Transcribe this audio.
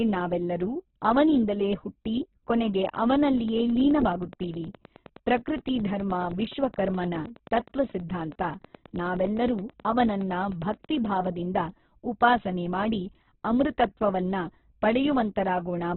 ನಾವೆಲ್ಲರೂ ಅವನಿಂದಲೆ ಹುಟ್ಟಿ ಕೊನೆಗೆ ಅವನಲ್ಲಿಯೆ ಲೀನವಾಗುತ್ತೀವಿ ಪ್ರಕೃತಿ ಧರ್ಮ ವಿಶ್ವಕರ್ಮನ ತತ್ವ ಸಿದ್ಧಾಂತ ನಾವೆಲ್ಲರು ಅವನನ್ನ ಭಕ್ತಿಭಾವದಿಂದ ಊಪಾಸನೆ ಮಾಡಿ ಅಮೃತತ್ವವನ್ನ ಪಡೆಯುವಂತರಾಗೋಣ